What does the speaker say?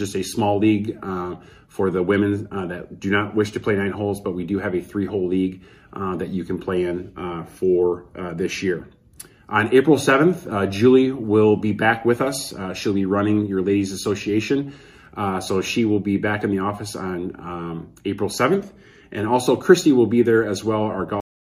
just a small league uh, for the women uh, that do not wish to play nine holes, but we do have a three-hole league uh, that you can play in uh, for uh, this year. On April 7th, Julie will be back with us. she'll be running your Ladies Association. so she will be back in the office on um, April 7th. And also Christy will be there as well, our golf shop